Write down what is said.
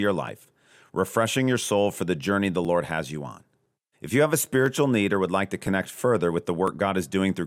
your life, refreshing your soul for the journey the Lord has you on. If you have a spiritual need or would like to connect further with the work God is doing through